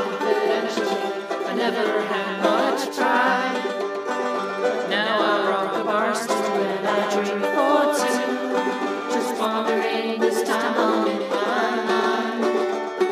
drink for two. Just pondering this time I'm in my mind.